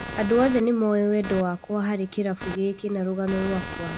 " Andũ othe nĩ moĩ wendo wakwa harĩ kĩrabu gĩkĩ na rũgano rũakwa